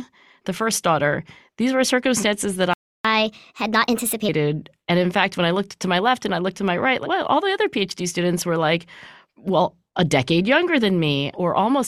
the first daughter, these were circumstances that I had not anticipated. And in fact, when I looked to my left and I looked to my right, like, well, all the other PhD students were like, well, a decade younger than me or almost